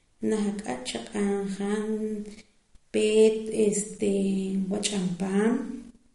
naj ak'ach nchaq'aamja peet nwach'am paam